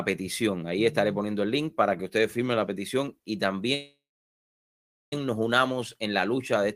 petición. Ahí estaré poniendo el link para que ustedes firmen la petición y también nos unamos en la lucha de